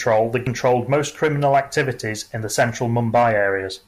control the controlled most criminal activities in the central Mumbai areas.